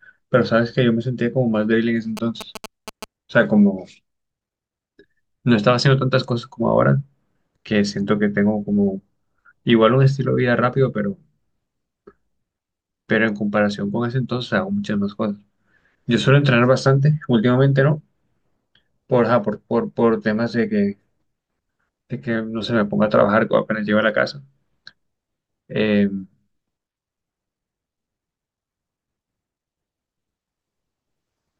Pero sabes que yo me sentía como más débil en ese entonces. O sea, como no estaba haciendo tantas cosas como ahora, que siento que tengo como igual un estilo de vida rápido, pero, pero en comparación con ese entonces hago muchas más cosas. Yo suelo entrenar bastante, últimamente no, por, ajá, por, por, por temas de que, de que no se me ponga a trabajar cuando apenas llego a la casa. Eh,